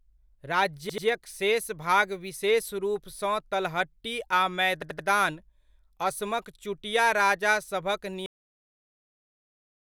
राज्यक शेष भाग विशेष रूपसँ तलहटी आ मैदान, असमक चुटिया राजा सभक